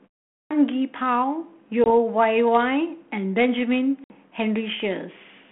Tan Gee Paw Yeo Wei Wei and Benjamin Henry Sheares